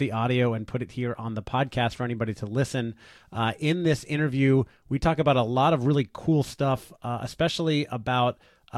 the audio and put it here on the podcast for anybody anybody to listen. Uh, in this interview, we talk about a lot of really cool stuff, uh, especially about